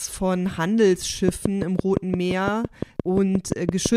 von Handelsschiffen im Roten Meer und äh, geschützt